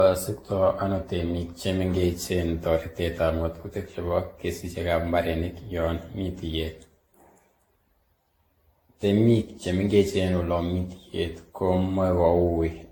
Sikto on temik chemengech toretetab ng'otutik chebo kesisiekab mbarenik yon mi tiyet? Temik che mengechen olon mi tiyet komoe ko uiy